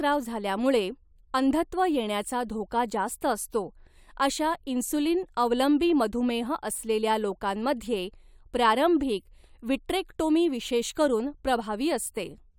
झाल्यामुळे अंधत्व येण्याचा धोका जास्त असतो, अशा इन्सुलिन अवलंबी मधुमेह असलेल्या लोकांमध्ये प्रारंभिक विट्रेक्टोमी विशेष करून प्रभावी असते.